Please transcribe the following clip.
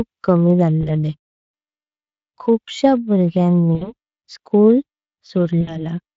कमी झालाले खूप्स्ये भुर्ग्यांनी स्कूल सोडलाले